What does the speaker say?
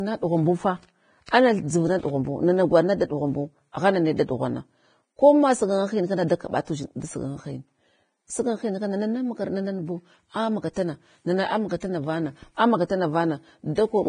na ɗughanbu fa andzuvna ɗughanbu, nana gwaɗna da ɗughambu, agha nane da ɗughana, ko masa ganangahin kana da kaɓa tudzin nda sagan'nga hin, sagan'nga hin na kanana nana amakara nana nabo amaga tana nana amaga tana vana, amaga tana vana, dakor